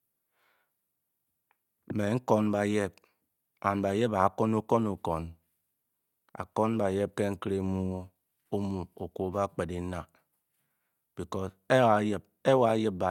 me nkwon báyep. and ba yip bá kwon o-kwon-kwon. a'kwon ke nkéré mu omu-o-ku o'ba kped énà ke'na ké wo a'yip ba